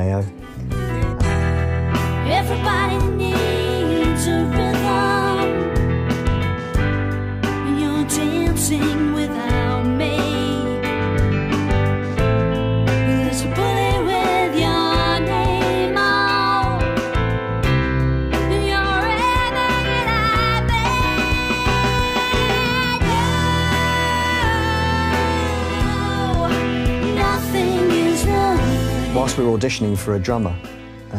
Everybody Whilst we were auditioning for a drummer,